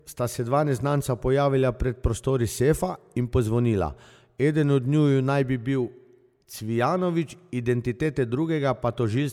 sta se dva neznanca pojavila pred prostori sefa in pozvonila, eden od njiju naj bi bil Cvijanović, identitete drugega pa tožilstvo